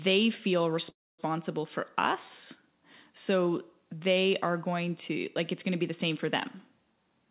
they feel responsible for us so they are going to like it's going to be the same for them